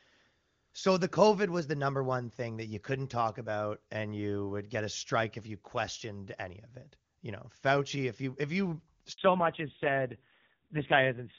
so the COVID was the number one thing that you couldn't talk about, and you would get a strike if you questioned any of it. You know, Fauci, if you if you so much as said this guy isn't